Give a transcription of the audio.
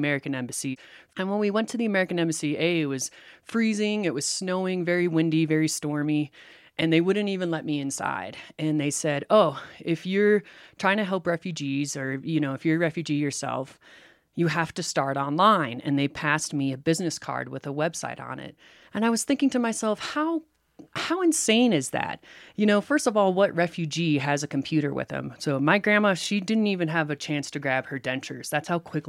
American Embassy. And when we went to the American Embassy, A, it was freezing, it was snowing, very windy, very stormy and they wouldn't even let me inside and they said oh if you're trying to help refugees or you know if you're a refugee yourself you have to start online and they passed me a business card with a website on it and i was thinking to myself how how insane is that? You know, first of all, what refugee has a computer with them? So my grandma, she didn't even have a chance to grab her dentures. That's how quickly